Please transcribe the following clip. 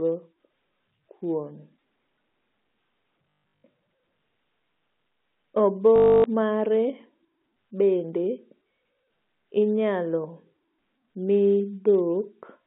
go kuon. Obok mare bende inyalo mi dhok